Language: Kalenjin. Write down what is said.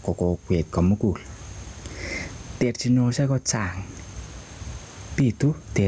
ko kokwet komugul. Terchinosiek ko chang bitu